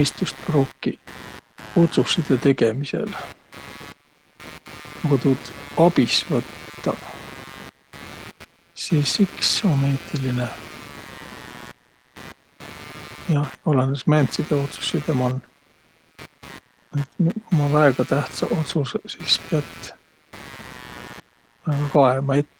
pruukiq otsussidõ tegemisel? No ku tuud abis võttaq, sis iks um eetiline. Jah, olõnõs, määntside otsussidõ man. Et ku kummaq väega tähtsäq otsusõq, sis piät väega kaema ette